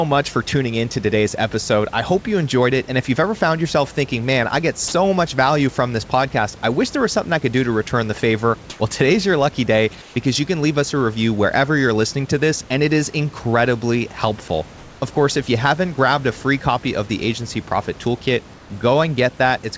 much for tuning in to today's episode. I hope you enjoyed it. And if you've ever found yourself thinking, man, I get so much value from this podcast, I wish there was something I could do to return the favor. Well, today's your lucky day because you can leave us a review wherever you're listening to this, and it is incredibly helpful. Of course, if you haven't grabbed a free copy of the Agency Profit Toolkit, go and get that. It's